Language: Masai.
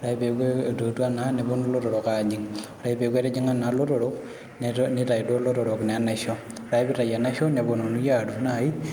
ore peaku etijinga lotorok nitau enaisho neponunui atur